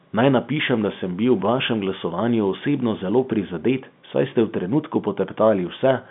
Naj napišem da sem bil ob vašem glasovanju osebno zelo prizadet, saj ste v trenutku poteptali vse,